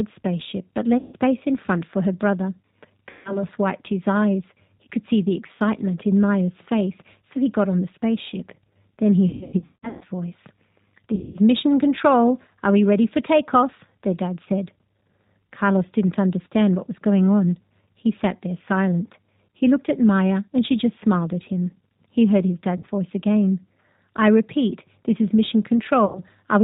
spaceship but left space in front for her brother. Carlos wiped his eyes. He could see the excitement in Maya's face, so he got on the spaceship. Then he heard his dad's voice. This mission control. Are we ready for takeoff? Their dad said. Carlos didn't understand what was going on. He sat there silent. He looked at Maya and she just smiled at him. He heard his dad's voice again. I repeat, this is mission control. Are